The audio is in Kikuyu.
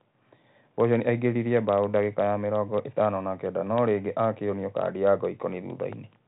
Boceni aingĩririe mbaũ ndagĩka ya mĩrongo-ĩtano na kenda, no rĩngĩ akĩonio kandi ya ngoikoni thuthainĩ.